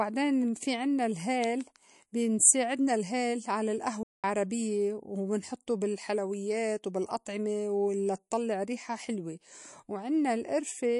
وبعدين في عنّا الهال بنساعدنا الهال على القهوة العربيّة، ومنحطّه بالحلويّات، وبالأطعمة ولطلّع ريحة حلوة. وعنّا القرفة،